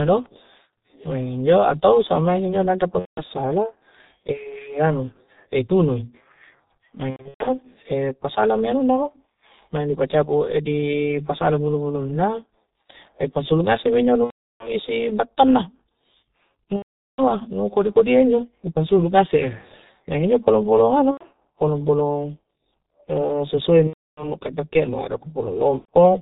na do maing injo atau samang injo na anre pole tassala anu tunui maing injo pasalami anunna mo maing nu pa cabu di pasala bulu-bulunna pangsulu ngasek mi njo nu isi battang na nganua nu kodi-kodia injo dipangsulu ngasek i maing injo polong polong anu polong-polong sesuai kakrakkia nu arakko ku polong lompo